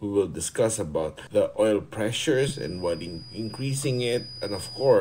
we will discuss about the oil pressures and what in, increasing it. And of course,